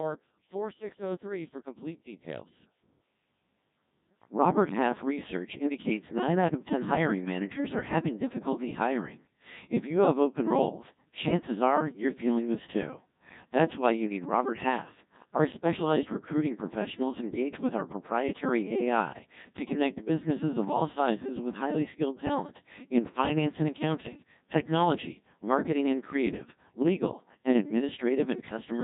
4603 for complete details. Robert Half research indicates 9 out of 10 hiring managers are having difficulty hiring. If you have open roles, chances are you're feeling this too. That's why you need Robert Half. Our specialized recruiting professionals engage with our proprietary AI to connect businesses of all sizes with highly skilled talent in finance and accounting, technology, marketing and creative, legal, and administrative and customer